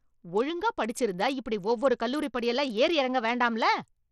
ஒழுங்கா படிச்சிருந்தா இப்படி ஒவ்வொரு கல்லூரி படியெல்லாம் ஏறி இறங்க வேண்டாம்ல.